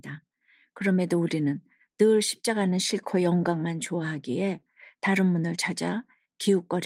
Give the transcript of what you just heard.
그럼에도 우리는 늘 십자가는 싫고 영광만 좋아하기에 다른 문을 찾아